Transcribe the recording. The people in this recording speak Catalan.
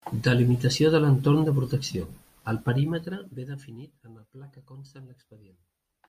Delimitació de l'entorn de protecció: el perímetre ve definit en el pla que consta en l'expedient.